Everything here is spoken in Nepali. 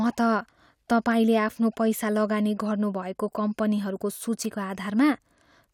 म त तपाईँले आफ्नो पैसा लगानी गर्नुभएको कम्पनीहरूको सूचीको आधारमा